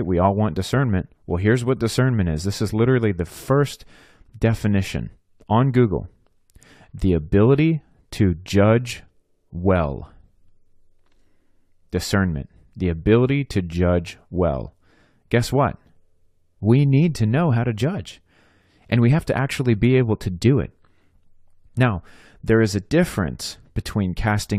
We all want discernment. Well, here's what discernment is this is literally the first definition on Google the ability to judge well. Discernment, the ability to judge well. Guess what? We need to know how to judge, and we have to actually be able to do it. Now, there is a difference between casting